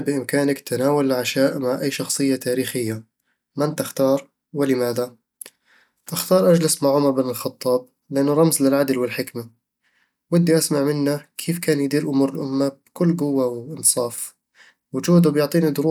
بإمكانك تناول العشاء مع أي شخصية تاريخية، من تختار، ولماذا؟ أختار أجلس مع عمر بن الخطاب، لأنه رمز للعدل والحكمة ودي أسمع منه كيف كان يدير أمور الأمة بكل قوة وإنصاف وجوده بيعطيني دروس